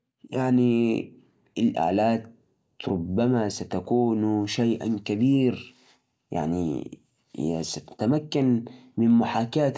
صعب أقول إذا الآلات رح تملك مشاعر مثل الإنسان في يوم من الأيام حالياً